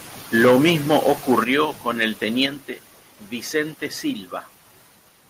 Lo mismo ocurrió con el teniente Vicente Silva.